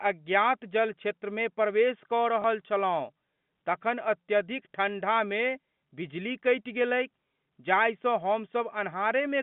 अज्ञात जलक्षेत्रमे प्रवेश कऽ रहल छलहुँ ,तखन अत्यधिक ठण्डामे बिजली कटि गेलैक जाहिसँ हमसभ अन्हारमे